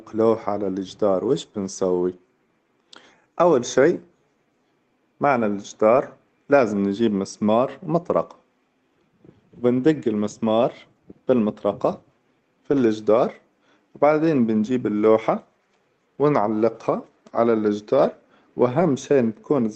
لوحة على الجدار وش بنسوي؟ أول شي معنا الجدار لازم نجيب مسمار ومطرقة، وندق المسمار بالمطرقة في الجدار، وبعدين بنجيب اللوحة ونعلقها على الجدار، وأهم شي تكون